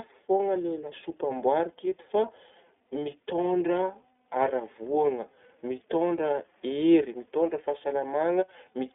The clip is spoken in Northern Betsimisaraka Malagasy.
fô lay lasopy amboariko eto fa mitôndra haravoagna mitôndra hery mitôndra fahasalamagna